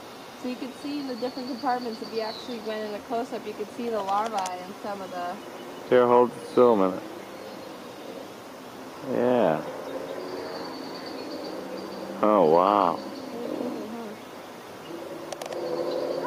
So you could see in the different compartments, if you actually went in a close-up, you could see the larvae and some of the here, hold still a minute. Yeah. Oh, wow. Hi,